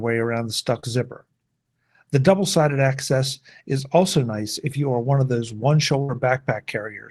way around the stuck zipper. The double sided access is also nice if you are one of those one shoulder backpack carriers,